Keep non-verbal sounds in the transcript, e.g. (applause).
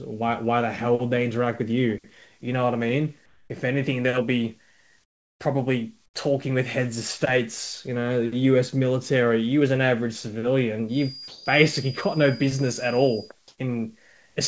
Why, why the hell would they interact with you? You know what I mean? If anything, they'll be probably talking with heads of states, you know, the US military. You as an average civilian, you've basically (laughs) got no business at all in